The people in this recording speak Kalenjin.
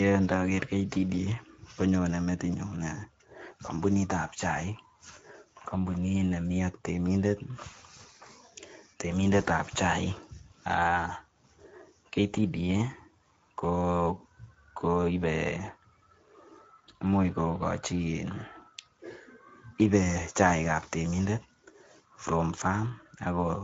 Indokeer ktda konyone metinyun kompunit ab chaik. Kompunit nemi ak temindet, ab chaik Ktda ko ibe imuch kokochi anan ibe chaik ab temindet from farm ako